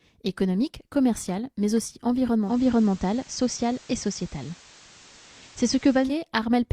économique, commercial, mais aussi environnemental, social et sociétal. C'est ce que va nous expliquer Armel